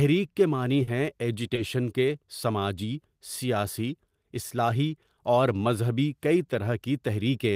تحریک کے معنی ہیں اجیٹیشن کے سماجی، سیاسی، اصلاحی اور مذہبی کئی طرح کی تحریکیں